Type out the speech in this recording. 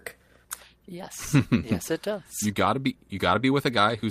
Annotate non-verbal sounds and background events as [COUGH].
yes [LAUGHS] yes it does you gotta be you gotta be with a guy who's